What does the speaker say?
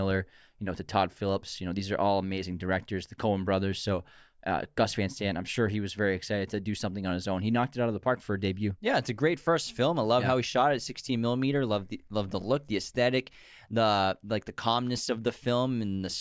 Miller, you know, to Todd Phillips. You know, these are all amazing directors. The Coen Brothers. So uh, Gus Van Sant. I'm sure he was very excited to do something on his own. He knocked it out of the park for a debut. Yeah, it's a great first film. I love yeah. how he shot it, 16 millimeter. Love the love the look, the aesthetic, the like the calmness of the film, and the